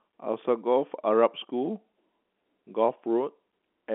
Alsagoff Arab School Gul Road and